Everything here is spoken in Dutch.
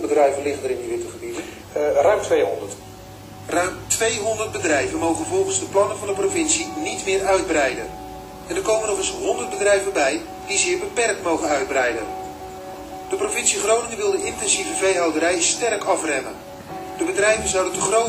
bedrijven liggen er in die witte gebieden? ruim 200. Ruim 200 bedrijven mogen volgens de plannen van de provincie niet meer uitbreiden. En er komen nog eens 100 bedrijven bij die zeer beperkt mogen uitbreiden. De provincie Groningen wil de intensieve veehouderij sterk afremmen de bedrijven zouden te groot